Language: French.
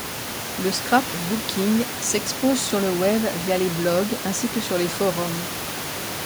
Le scrapbooking s'expose sur le web via les blogs ainsi que sur les forums.